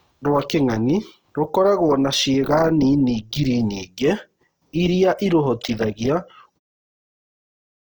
rwa kĩng’ang’i rũkoragwo na ciĩga nini ngiri nyingĩ iria irũhotithagia kũigua